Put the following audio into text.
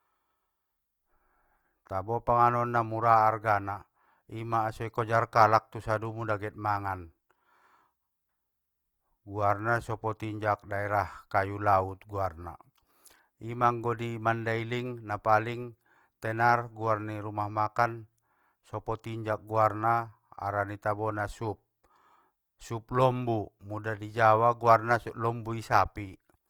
Tabo panganonna, mura argana ima soikojar kalak tusadun mula get mangan, guarna sopotinjak daerah kayulaut guarna, ima anggo i mandailing, napaling tenar guarni rumah makan, sopotinjak guarna harani tabona sup, sup lombu muda i jawa guarna sup lombui, sapi!,